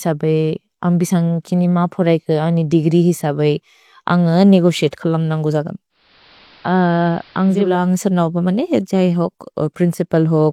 हिसबे, अन्ग् बिसन्ग् किनि म फोरै क, अन्ग् नि देग्री हिसबे, अन्ग् नेगोशेत् खलम् नन्गु जगन्। अन्ग् सिब्ल अन्ग् सर् नौप मने हेअद् जै होक्, ओ प्रिन्चिपल् होक्,